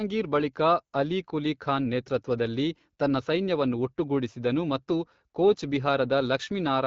ಜಹಾಂಗೀರ್ ಬಳಿಕ ಅಲಿ ಕುಲಿ ಖಾನ್ ನೇತೃತ್ವದಲ್ಲಿ ತನ್ನ ಸೈನ್ಯವನ್ನು ಒಟ್ಟುಗೂಡಿಸಿದನು ಮತ್ತು ಕೋಚ್ ಬಿಹಾರದ ಲಕ್ಷ್ಮಿ